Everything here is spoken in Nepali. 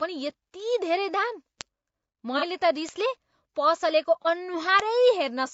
पनि यति धेरै दाम? मैले त रिसले पसलेको अनुहारै हेर्न